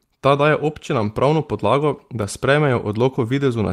Ta daje občinam pravno podlago, da sprejmejo odlok o videzu